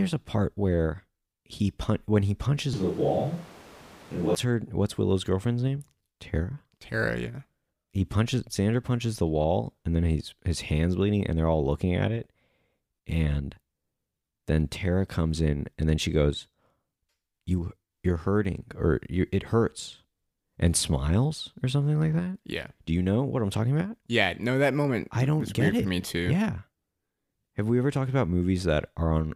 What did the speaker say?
there's a part where he pun- when he punches the wall, and what's her what's Willow's girlfriend's name? Tara. Tara, yeah. He punches Xander punches the wall, and then he's his hands bleeding, and they're all looking at it, and then Tara comes in, and then she goes, "You you're hurting, or you it hurts." And smiles or something like that. Yeah. Do you know what I'm talking about? Yeah. No, that moment. I don't get it. For me too. Yeah. Have we ever talked about movies that are on